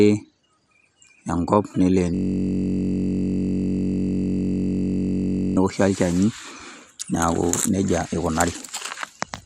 enkop, neleeni neoshi olchani, neeku nejia ikunari.